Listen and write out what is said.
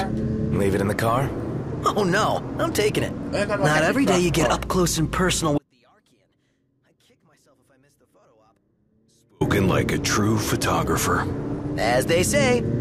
Leave it in the car. Oh no, I'm taking it. Not every day you get up close and personal with Spoken like a true photographer. As they say,